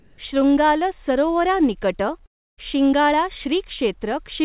शॄंगाल सरोवरा निकट शिंगाळा श्री क्षेत्र